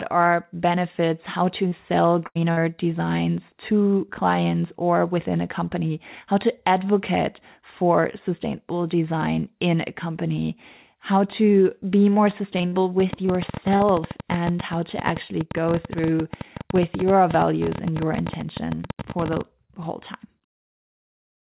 are benefits? How to sell greener designs to clients or within a company? How to advocate for sustainable design in a company? How to be more sustainable with yourself and how to actually go through with your values and your intention for the whole time.